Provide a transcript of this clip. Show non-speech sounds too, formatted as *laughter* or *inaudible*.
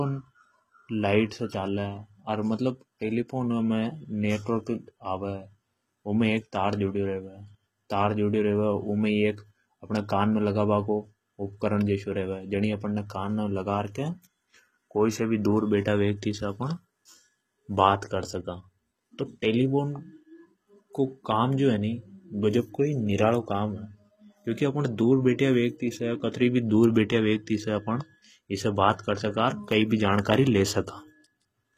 लाइट से चाले। टेलीफोन मे नेटवर्क आवे। उमे एक तार जुड़े रेवे जिमे कान मे लगाबा को एक उपकरण जस्या रेवे। जिसे दूर बैठया वेक्ति से बाता कर सका। तो टेलीफोन *noise* को जो काम जो है नी गजब को ही निरालो है।